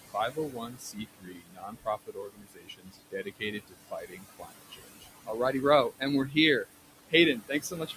501c3 nonprofit organizations dedicated to fighting climate change. Alrighty, Ro, and we're here. Hayden, thanks so much